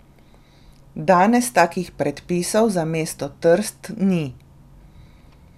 Danes takih predpisov za mesto Trst ni.